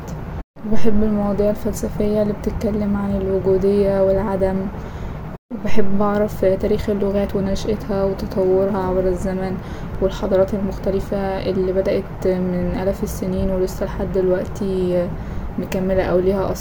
وبحب المواضيع الفلسفية اللي بتتكلم عن الوجودية والعدم وبحب أعرف تاريخ اللغات ونشأتها وتطورها عبر الزمن والحضارات المختلفة اللي بدأت من آلاف السنين ولسه لحد دلوقتي مكمله أو ليها